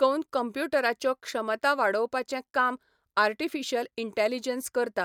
कंप्युटराच्यो क्षमता वाडोवपाचें काम आर्टीफिशियल इंटेलिजंस करता